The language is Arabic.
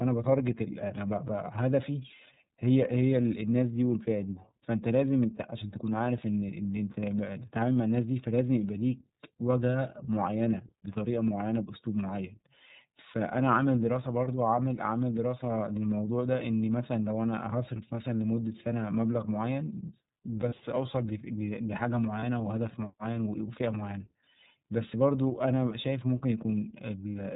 فانا بتارجت ال- انا ب- ب- هدفي هي هي ال- الناس دي والفئه دي فانت لازم انت عشان تكون عارف ان ان انت بقى تتعامل مع الناس دي فلازم يبقى ليك واجهه معينه بطريقه معينه باسلوب معين فانا عامل دراسه برضو عامل عامل دراسه للموضوع ده اني مثلا لو انا هصرف مثلا لمده سنه مبلغ معين بس اوصل ل- ل- لحاجه معينه وهدف معين وفئه معينه بس برضو انا شايف ممكن يكون ال